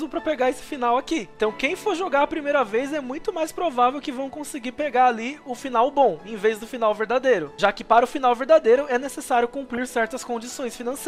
para pegar esse final aqui. Então quem for jogar a primeira vez é muito mais provável que vão conseguir pegar ali o final bom, em vez do final verdadeiro. Já que para o final verdadeiro é necessário cumprir certas condições financeiras,